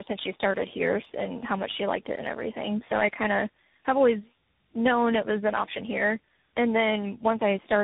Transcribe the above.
since she started here and how much she liked it and everything. So I kind of have always known it was an option here. And then once I